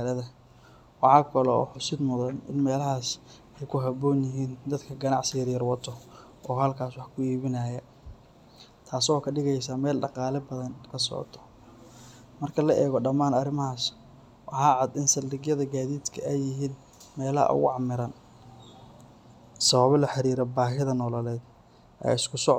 magaalada. Waxaa kaloo xusid mudan in meelahaas ay ku habboon yihiin dadka ganacsiga yar yar wato oo halkaas wax ku iibinaya, taasoo ka dhigaysa meel dhaqaale badan ka socdo. Marka la eego dhamaan arrimahaas, waxa cad in saldhigyada gaadiidka ay yihiin meelaha ugu camiran sababo la xiriira baahida nololeed iyo isku